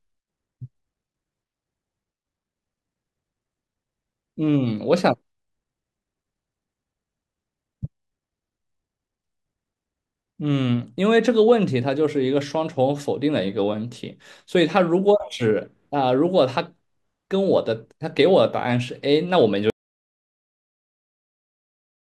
嗯，我想嗯，因为这个问题它就是一个双重否定的一个问题，所以它如果只啊、如果它跟我的它给我的答案是 A，那我们就